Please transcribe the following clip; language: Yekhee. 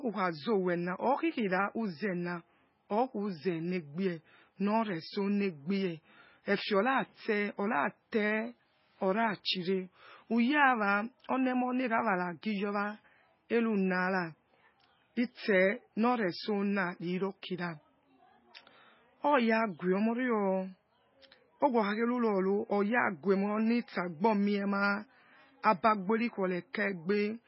okulkhazowens okikira ozená otkuzenebie love sonebie aferose onate orachire savunara storiesoni rirokita oyagoemon sagtronie agbaborikiorelkegbe.